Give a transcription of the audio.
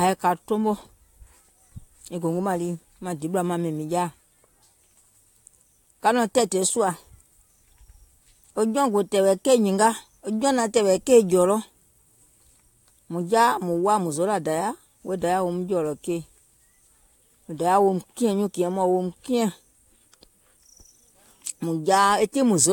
haì ka tomo, e gòngo mɛ̀ lii, maŋ di ɓùla mȧŋ miiŋ sèè mìŋ jaà, ka nɔ̀ŋ tɛ̀ɛ̀tɛ̀ɛ̀ sùȧ, wo jɔùŋ gò tɛ̀ɛ̀wɛ̀ keì nyìnga, wo jɔùŋ nȧŋ tɛ̀ɛ̀wɛ̀ keì jɔ̀ɔ̀lɔ, mùŋ jaȧ mùŋ woȧ mùŋ zoolȧ dayȧ woum jɔ̀ɔ̀lɔ̀ keì, wo dayȧ woum kìɛ̀ŋ nyuùŋ kìɛŋ mɔɔ̀ŋ woum kiɛ̀ŋ, mùŋ jaa tiŋ mùŋ